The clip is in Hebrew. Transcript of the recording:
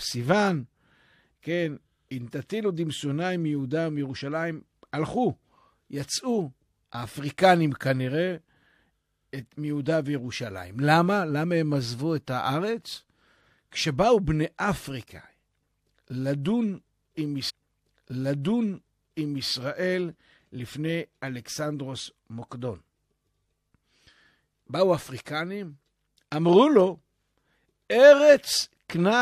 בסיוון, כן, אם תטילו דימסונאי מיהודה ומירושלים, הלכו, יצאו, האפריקנים כנראה, את מיהודה וירושלים. למה? למה הם עזבו את הארץ? כשבאו בני אפריקה לדון עם ישראל לפני אלכסנדרוס מוקדון. באו אפריקנים, אמרו לו, ארץ כנען